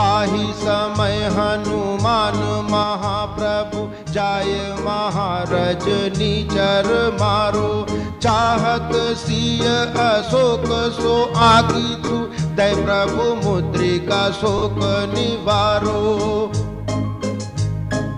ताही समय हनुमान महाप्रभु जाय महारज निचर मारो चाहत सिय अशोक सो आगी तू दय प्रभु मुद्रिका शोक निवारो